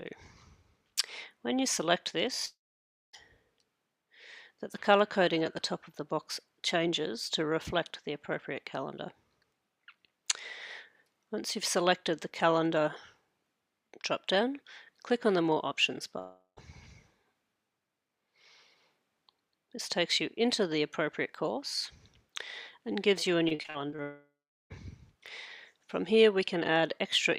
When you select this, that the colour coding at the top of the box changes to reflect the appropriate calendar. Once you've selected the calendar drop-down, click on the More Options button. This takes you into the appropriate course and gives you a new calendar From here we can add extra